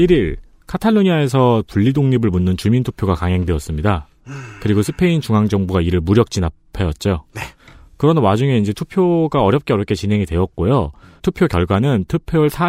1일 카탈루니아에서 분리 독립을 묻는 주민 투표가 강행되었습니다. 그리고 스페인 중앙 정부가 이를 무력 진압하였죠. 네. 그러나 와중에 이제 투표가 어렵게 어렵게 진행이 되었고요. 투표 결과는 투표율